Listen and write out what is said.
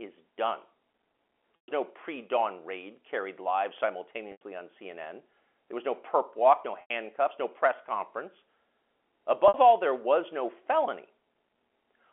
is done. There was no pre dawn raid carried live simultaneously on CNN. There was no perp walk, no handcuffs, no press conference. Above all, there was no felony.